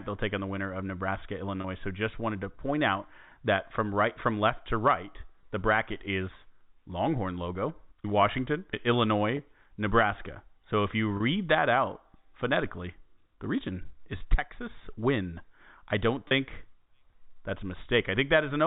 they'll take on the winner of Nebraska, Illinois. So just wanted to point out that from right, from left to right, the bracket is Longhorn logo, Washington, Illinois, Nebraska. So if you read that out phonetically, the region is Texas win. I don't think that's a mistake. I think that is an